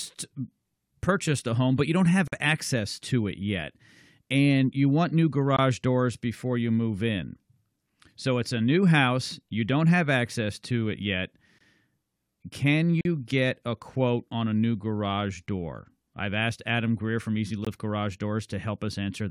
purchased a home, but you don't have access to it yet, and you want new garage doors before you move in. So it's a new house, you don't have access to it yet. Can you get a quote on a new garage door? I've asked Adam Greer from EZ Lift Garage Doors to help us answer